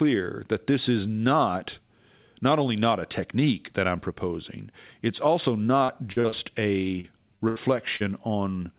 clear that this is not not only not a technique that I'm proposing, it's also not just a reflection on